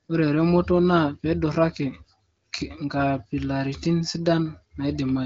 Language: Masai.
ore eremoto naa peiduraki nkapilaritin sidan naidimayu